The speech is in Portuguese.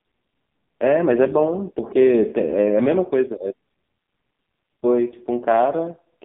É, mas é bom porque te- é a mesma coisa. é, Foi tipo um cara que